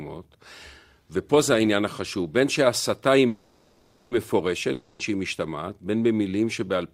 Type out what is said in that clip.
ופה זה העניין החשוב, בין שההסתה היא מפורשת שהיא משתמעת, בין במילים שבעל פה